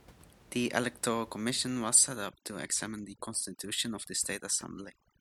The Electoral Commission was set up to examine the constitution of the States Assembly.